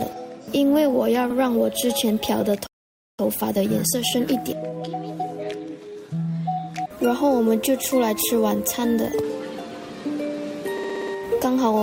因为我要让我之前漂的头发的颜色深一点。然后我们就出来吃晚餐的，刚好我